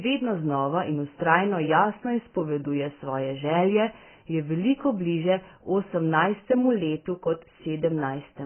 vedno znova in vztrajno jasno izpoveduje svoje želje, je veliko bliže osemnajstemu letu kot sedemnajstemu.